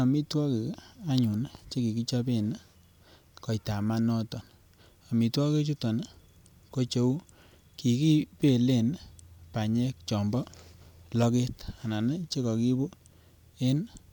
amitwagik anyun chekikichoo en koitama inoton amitwagik chuton koucheu Che kibelen banyek cheu chebo laget akbchekakibu en